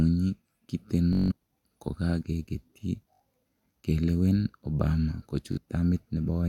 kiteno kogage ketyii ke lewen Obama kochut tamit nepo